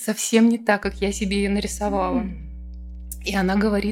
совсем не так, как я себе ее нарисовала. Mm-hmm. И она говорит